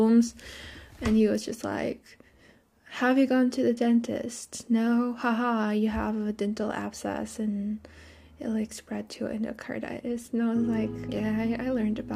And he was just like, Have you gone to the dentist? No, haha, you have a dental abscess and it like spread to endocarditis. And I was like, Yeah, I, I learned about